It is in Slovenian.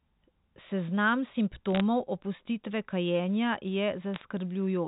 Seznam simptomov opustitve kajenja je zaskrbljujoč.